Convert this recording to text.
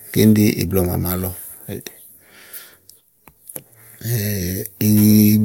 kíni ɖí iblɔ màa à ma lɔ. ìyì, ìgbè